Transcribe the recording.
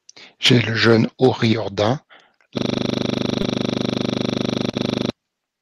Chez le jeune Ó Ríordáin, la